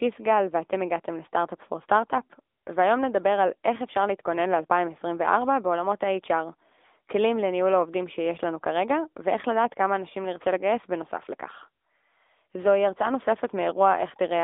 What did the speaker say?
שיסגל ואתם הגעתם לסטארט-אפ פור סטארט-אפ, והיום נדבר על איך אפשר להתכונן ל-2024 בעולמות ה-HR, כלים לניהול העובדים שיש לנו כרגע, ואיך לדעת כמה אנשים נרצה לגייס בנוסף לכך. זוהי הרצאה נוספת מאירוע איך תראה